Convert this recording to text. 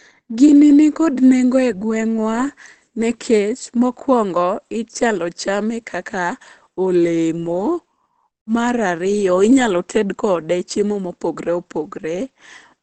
Gini nikod nengo e gweng'wa nikech mokwongo, inyalo chame kaka olemo. Mar ariyo, inyalo ted kode chiemo mopogore opogore.